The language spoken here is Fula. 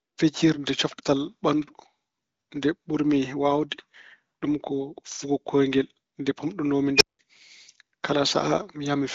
Fijirde coftal ɓanndu nde ɓurmi waawde ɗum ko fugo kooyngel. Nde pamɗunoomi kala sahaa mi yahan mi